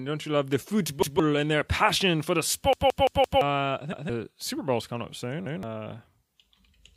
Don't you love the football and their passion for the sports? Uh, I think the Super Bowl's coming up soon. Uh,